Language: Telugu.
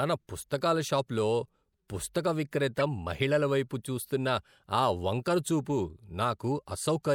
తన పుస్తకాల షాప్ లో పుస్తక విక్రేత మహిళల వైపు చూస్తున్న ఆ వంకర చూపు నాకు అసౌకర్యంగా